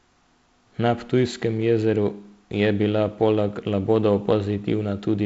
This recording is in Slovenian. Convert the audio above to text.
Na Ptujskem jezeru je bila poleg labodov pozitivna tudi